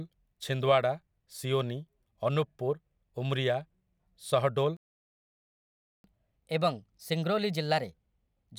ଛିନ୍ଦ୍‌ୱାଡ଼ା, ସିଓନି, ଅନୁପ୍‌ପୁର, ଉମ୍ରିଆ, ଶହ୍‌ଡୋଲ୍ ଏବଂ ସିଙ୍ଗ୍ରୌଲି ଜିଲ୍ଲାରେ